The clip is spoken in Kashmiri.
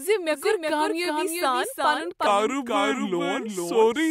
ز مےٚ کوٚر کامیٲبی سان پنُن کاربٲرۍ لون سورُے